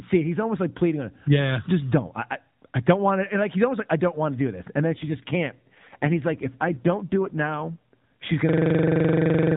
see it. He's almost like pleading on it. Yeah. Just don't. I, I, I don't want to. Like he's almost like, I don't want to do this, and then she just can't. And he's like, if I don't do it now, she's going shoots